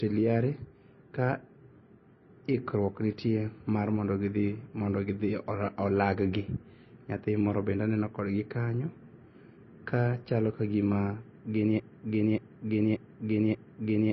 liare ka ikruok nitie mar mondo gidhi olaggi. Nyathimoro bende aneno kodgi kanyo kachalo ka gima ginie